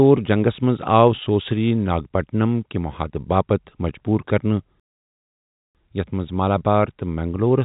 جنگس منٛزآو سوٗسری ناگپٹنم كہِ محادٕ باپت مجبوُر كرنہٕ ، یَتھ منٛز مالابار تہٕ منگلورس